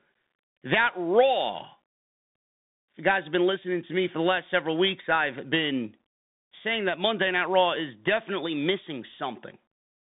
that raw if you guys have been listening to me for the last several weeks, I've been saying that Monday Night Raw is definitely missing something.